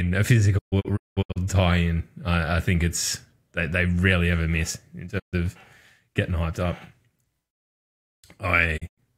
a physical real world tie-in. I, I think it's they they rarely ever miss in terms of getting hyped up. I